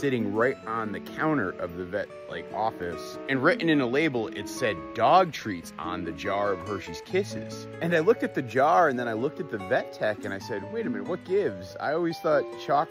sitting right on the counter of the vet like office. And written in a label, it said dog treats on the jar of Hershey's Kisses. And I looked at the jar and then I looked at the vet tech and I said, wait a minute, what gives? I always thought chocolate